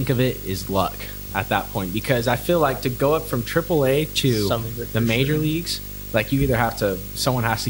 of it is luck at that point? Because I feel like to go up from AAA to the major sure. leagues, like you either have to, someone has to